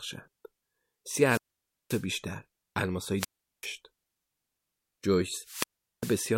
سی بیشتر. الماسای درشت. جویس بسیار